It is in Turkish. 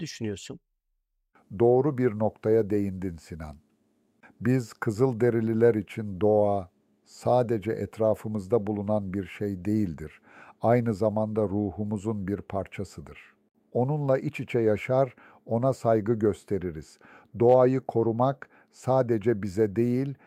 düşünüyorsun? Doğru bir noktaya değindin Sinan. Biz Kızılderililer için doğa sadece etrafımızda bulunan bir şey değildir. Aynı zamanda ruhumuzun bir parçasıdır. Onunla iç içe yaşar, ona saygı gösteririz. Doğayı korumak sadece bize değil,